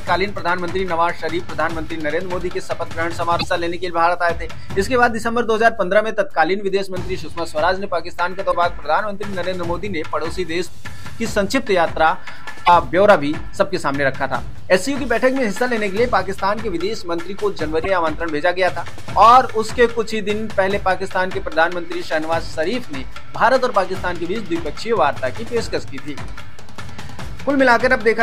तत्कालीन प्रधानमंत्री नवाज शरीफ प्रधानमंत्री नरेंद्र मोदी के शपथ ग्रहण समारोह हिस्सा लेने के लिए भारत आए थे इसके बाद दिसंबर 2015 में तत्कालीन विदेश मंत्री सुषमा स्वराज ने पाकिस्तान का बाद प्रधानमंत्री नरेंद्र मोदी ने पड़ोसी देश की संक्षिप्त यात्रा ब्यौरा भी सबके सामने रखा था एस की बैठक में हिस्सा लेने के लिए पाकिस्तान के विदेश मंत्री को जनवरी में आमंत्रण भेजा गया था और उसके कुछ ही दिन पहले पाकिस्तान के प्रधानमंत्री शहनवाज शरीफ ने भारत और पाकिस्तान के बीच द्विपक्षीय वार्ता की पेशकश की थी कुल मिलाकर अब देखा